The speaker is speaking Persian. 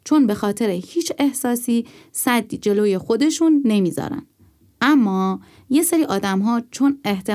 چون به خاطر هیچ احساسی صدی جلوی خودشون نمیذارن اما یه سری آدم ها چون احتمال